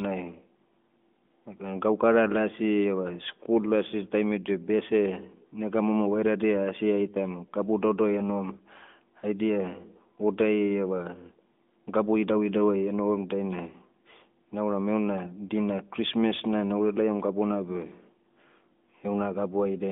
bunai. Eka gaukara lasi eva, school lasi taimidia bese, nega momo vairadia asi aitam gabu daudauai enohom, haidia, ward ai eva, gabu idauidauai enohom dainai, nauram heuna dina christmas na naura laiam gabuna beh, heuna gabuai